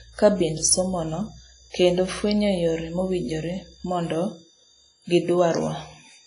ekabind somono kendo fuenyo yore mowinjore mondo gidwar wa.